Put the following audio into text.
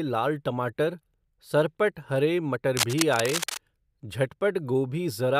लाल टमाटर, सरपट हरे मटर भी आए, झटपट गोभी ज़रा